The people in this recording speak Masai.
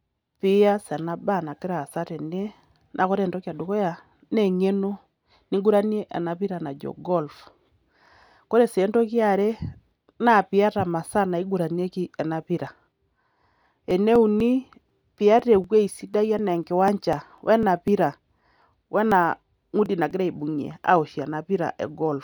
pee ias ena baa nakira aasa tene, naa wore entoki edukuya, naa engeno niguranie ena pira najo golf. Wore sii entoki eare, naa piata imasaa naiguranieki enapira. Eneuni, piata ewoji sidai enaa enkiwanja, wena pira, wena ngudi nakirae aitumia aoshie enapira e golf.